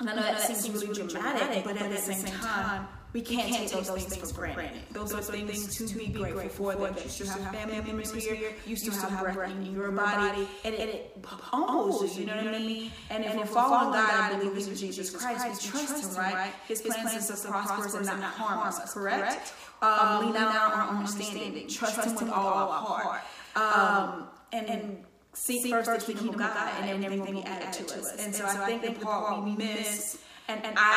And I know that seems really dramatic, but at the same time, we can't take those things for granted. Those are things to be grateful for that you still have family members here, you still have breath in your body, and it humbles you, you know what I mean? And if we're following God and believers in Jesus Christ, we trust Him, right? His plans is to prosper us and not harm us, correct? Um, lean out on our own understanding, trust Him with all our heart, um, and seek first the kingdom of God, and everything will be added to us. And so I think the part we miss, and